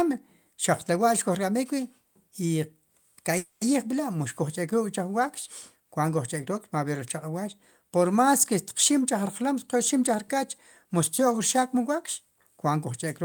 ranmi xaqtlo wa xkujrk'amb'ik wi' i qka'yijb'la mu kuj ch'ekrook chij wakx kuant kuj ch'ekrook mas ver ri rchaq'ab' wakx por mas que tqxim chij rjlom chij rkaach mo tqyok rxakm wakx kuant kuj ch'ekrook